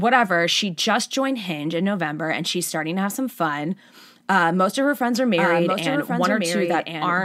whatever, she just joined Hinge in November, and she's starting to have some fun. Uh, most of her friends are married, and one or two that